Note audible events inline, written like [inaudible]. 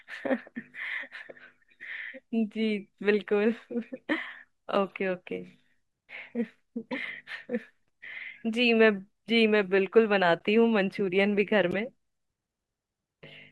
जी बिल्कुल [laughs] okay okay [laughs] जी मैं जी मैं बिल्कुल बनाती हूँ मंचूरियन भी घर में